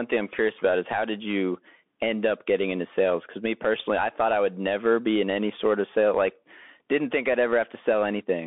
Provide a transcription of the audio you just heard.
thing I'm curious about is how did you end up getting into sales? Because, me personally, I thought I would never be in any sort of sale, like, didn't think I'd ever have to sell anything.